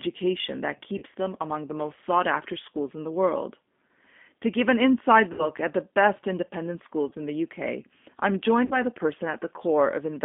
education that keeps them among the most sought after schools in the world? To give an inside look at the best independent schools in the UK, I'm joined by the person at the core of